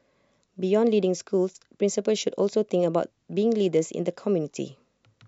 beyond leading schools principals should also think about being leaders in the community